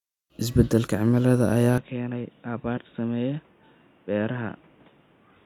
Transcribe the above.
Isbeddelka cimilada ayaa keenaya abaaro saameeya beeraha.